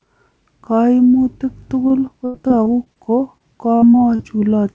Koimutik tugul kotogu ko komochulotin.